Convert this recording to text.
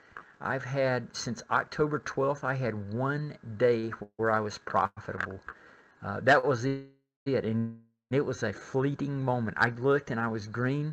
I've had, since October 12th, I had one day where I was profitable. Uh, that was it, and it was a fleeting moment. I looked and I was green.